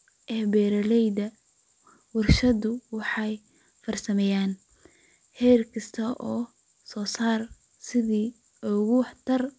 ee beeralayda warshaduhu waxay farsameeyaan heer kasta oo wax soo saarka si ay ugu waxtarka